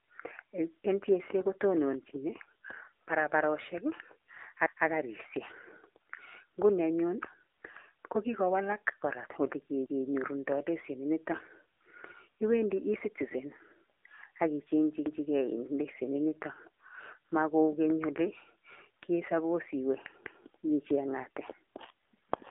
transport and safety authority national transport and safety authority kotononchin barabaroshek ak karishek. Nguni anyun ko kikowalak kora olekenyorundoi leseninito. Iwendi E-citizen akicheng'chikei leseninito. Makou keny ole ki suppose iwe icheng'ate.